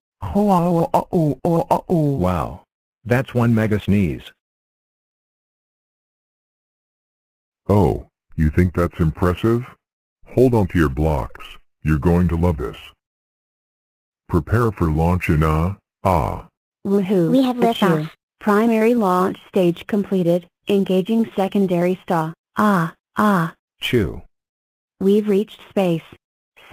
Oh, oh, oh, oh, oh, oh, oh. Wow. That's one mega sneeze. Oh, you think that's impressive? Hold on to your blocks. You're going to love this. Prepare for launch in ah, ah. Woohoo. We have liftoff. Primary launch stage completed, engaging secondary star, ah, ah. Chew. We've reached space.